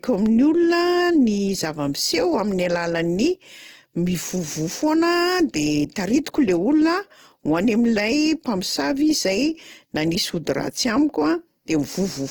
amin'ny olona ny zava-miseho amin'ny alalan'ny mivovò foana aho a de taritiko le olona ho any am'ilay mpamosavy zay nanisy ody ratsy amiko a de mivovò